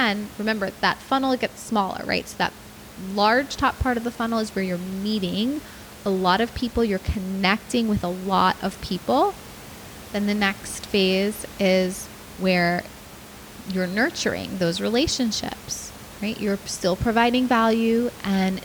again, remember that funnel gets smaller, right? So that large top part of the funnel is where you're meeting a lot of people, you're connecting with a lot of people. Then the next phase is where you're nurturing those relationships right? You're still providing value and